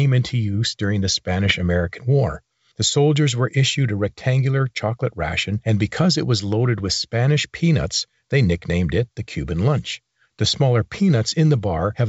into use during the Spanish American War. The soldiers were issued a rectangular chocolate ration, and because it was loaded with Spanish peanuts, they nicknamed it the Cuban lunch. The smaller peanuts in the bar have